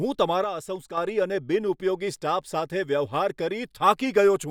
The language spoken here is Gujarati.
હું તમારા અસંસ્કારી અને બિનઉપયોગી સ્ટાફ સાથે વ્યવહાર કરી થાકી ગયો